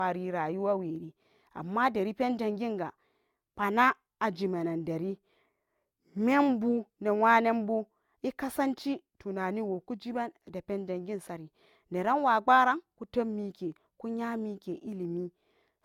fariir rayuwaweri, amma deri pen janginga pana ajimenen deri membu wanen bu ikasanci tunaniwo kugiban depen jangin sari neranwa gbaran kutub mike ilimi